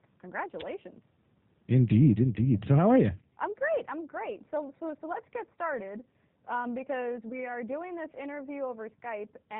Congratulations. Indeed, indeed. So how are you? I'm great. I'm great. So so so let's get started. Um, because we are doing this interview over Skype,